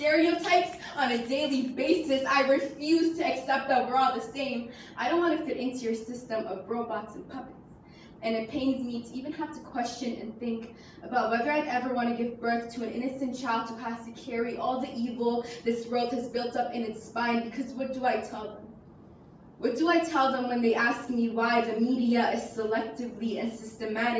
stereotypes on a daily basis. I refuse to accept that we're all the same. I don't want to fit into your system of robots and puppets and it pains me to even have to question and think about whether I'd ever want to give birth to an innocent child who has to carry all the evil this world has built up in its spine, because what do I tell them? What do I tell them when they ask me why the media is selectively and systematically